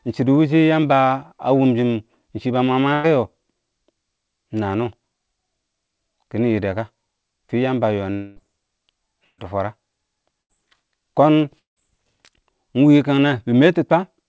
shɪdɔ wɪshɪ Yəmbə ə wulngchʊm ɪng bə məng-məngyɛ kɛ, ɪng nə nɪ, kɪnɪ yɪdɛ kə fɪ yəmbə ə yɔnɪ nəddʊ fwərə, kɔɔn nɪyɪ kɪngnɛ nɪ mmɛtʊ twəəm,